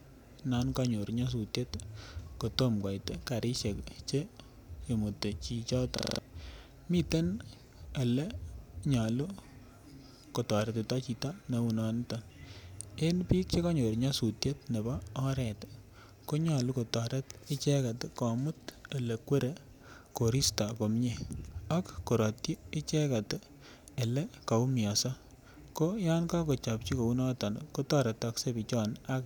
non konyor nyasutiet kotom koit Che imuti chichoto miten Ole nyolu ko toretito chito neu noniton en bik Che kanyor nyasutiet nebo oret konyolu kotoret icheget komut Ole kwere koristo komie ak korotyi icheget Ole kaumianso ko olon kakochopchi kou noton kotoretokse bichoon